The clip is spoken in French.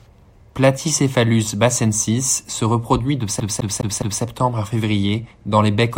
Platycephalus bassensis se reprododuit de septembre à février dans les baies